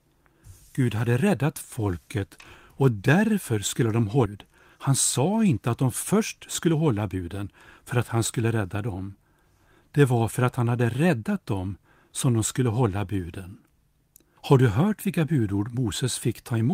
Gud hade räddat folket och därför skulle de hålla bud. Han sa inte att de först skulle hålla buden för att han skulle rädda dem. Det var för att han hade räddat dem som de skulle hålla buden. Har du hört vilka budord Moses fick ta